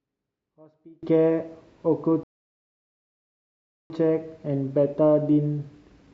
Hospicare Accucheck and Betadine